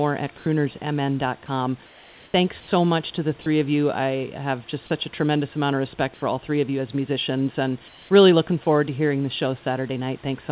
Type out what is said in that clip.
more at croonersmn.com. Thanks so much to the three of you. I have just such a tremendous amount of respect for all three of you as musicians and really looking forward to hearing the show Saturday night. Thanks so